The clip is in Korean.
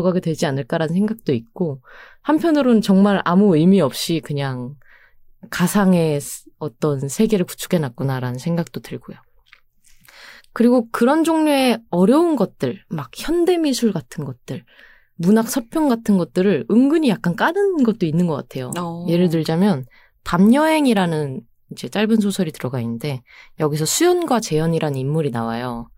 들어가게 되지 않을까라는 생각도 있고 한편으로는 정말 아무 의미 없이 그냥 가상의 어떤 세계를 구축해 놨구나라는 생각도 들고요. 그리고 그런 종류의 어려운 것들, 막 현대 미술 같은 것들, 문학 서평 같은 것들을 은근히 약간 까는 것도 있는 것 같아요. 어. 예를 들자면 밤여행이라는 이제 짧은 소설이 들어가 있는데 여기서 수연과 재연이라는 인물이 나와요.